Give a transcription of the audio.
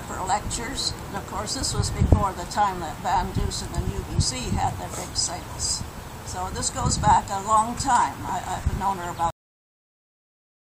for lectures. And of course, this was before the time that VanDusen and UBC had their big sales. So this goes back a long time. I, have known her about